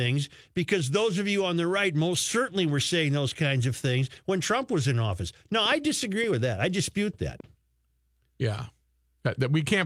things because those of you on the right most certainly were saying those kinds of things when Trump was in office. No, I disagree with that. I dispute that. Yeah. That, we can't